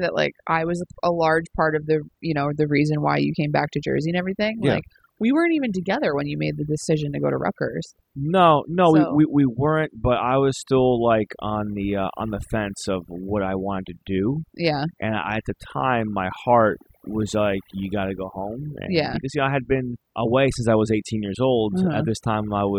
that like I was a large part of the you know the reason why you came back to Jersey and everything. Yeah. Like we weren't even together when you made the decision to go to Rutgers. No, no, so. we, we, we weren't. But I was still like on the uh, on the fence of what I wanted to do. Yeah. And I, at the time, my heart was like, you got to go home. And yeah. Because, you know, I had been away since I was 18 years old. Uh-huh. At this time, I